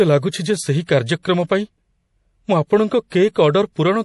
ଲାଗୁଛି ଯେ ସେହି କାର୍ଯ୍ୟକ୍ରମ ପାଇଁ ମୁଁ ଆପଣଙ୍କ କେକ୍ ଅର୍ଡର ପୂରଣ